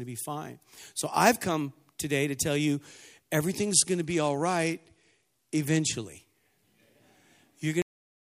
to be fine. So I've come today to tell you everything's going to be all right eventually. You're going